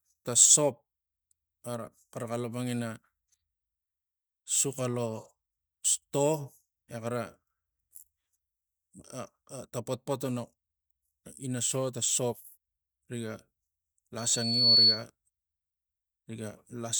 ta sop ara xara xalapangina suxa lo sto exara a- a- a- a ta potpotona ina so ta sop riga asongi vo rig- riga